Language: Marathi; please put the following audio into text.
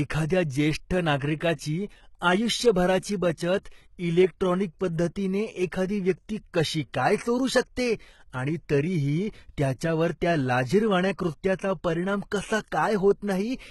एखाद्या ज्येष्ठ नागरिकाची आयुष्यभराची बचत इलेक्ट्रॉनिक पद्धतीने एखादी व्यक्ती कशी काय चोरू शकते आणि तरीही त्याच्यावर त्या लाजिरवाण्या कृत्याचा परिणाम कसा काय होत नाही